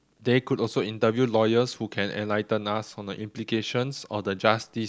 they could also interview lawyers who can enlighten us on the implications of the Justice's